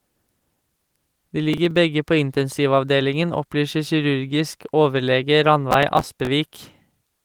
De ligger begge på intensivavdelingen, opplyser kirurgisk overlege Rannveig Aspevik.